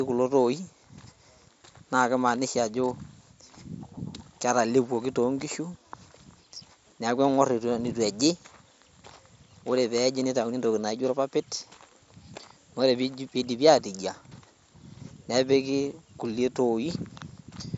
kulo toi naa kimanisha ajo ketalepuoki tonkishu niaku eng'orr iton itu ejii ore peeji nitauni entoki naijo irpapait ore pidipi atijia nepiki kulie toi